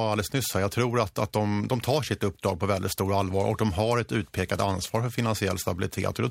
alldeles nyss, här, jag tror att, att de, de tar sitt uppdrag på väldigt stor allvar och de har ett utpekat ansvar för finansiell stabilitet. Och då